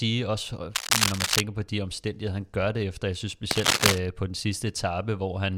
sige, også når man tænker på de omstændigheder, han gør det efter. Jeg synes specielt øh, på den sidste etape, hvor han